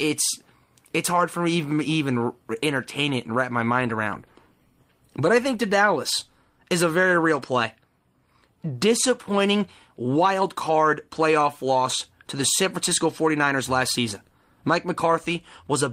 It's it's hard for me even even entertain it and wrap my mind around. But I think to Dallas is a very real play. Disappointing wild card playoff loss to the San Francisco 49ers last season. Mike McCarthy was